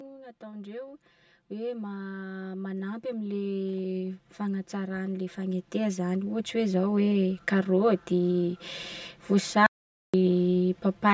hono ataondreo hoe ma- manampy am 値 e fagnatsaran 値 e fagnenteha zany ohatry hoe zao hoe karaoty, voasary, papay